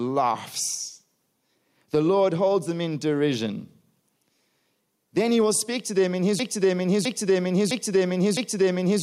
laughs. The Lord holds them in derision. Then he will speak to them in his